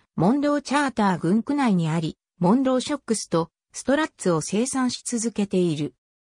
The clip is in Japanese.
モンドーチャーター軍区内にあり、モンドーショックスとストラッツを生産し続けている。